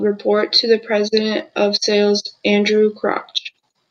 report to the president of sales Andrew Crouch.